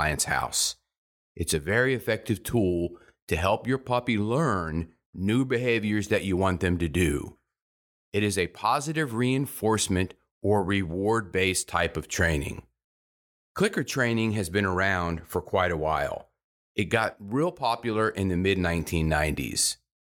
client's house. It's a very effective tool to help your puppy learn new behaviors that you want them to do. It is a positive reinforcement or reward based type of training. Clicker training has been around for quite a while. It got real popular in the mid 1990s.